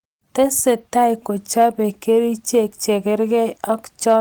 Tesetai kechapee kercheek chekargei ak